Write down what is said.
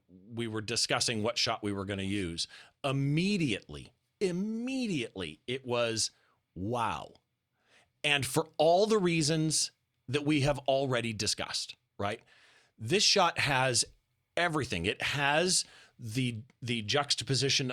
we were discussing what shot we were going to use immediately immediately it was wow and for all the reasons that we have already discussed right this shot has everything it has the the juxtaposition